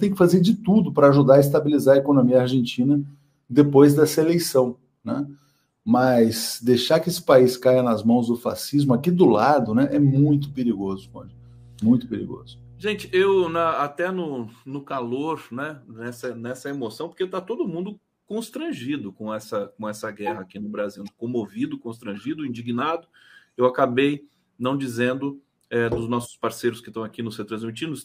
tem que fazer de tudo para ajudar a estabilizar a economia argentina depois dessa eleição, né? mas deixar que esse país caia nas mãos do fascismo aqui do lado, né, é muito perigoso, Conde. Muito perigoso. Gente, eu na, até no, no calor, né, nessa, nessa emoção, porque está todo mundo constrangido com essa, com essa guerra aqui no Brasil, comovido, constrangido, indignado. Eu acabei não dizendo é, dos nossos parceiros que estão aqui nos retransmitindo.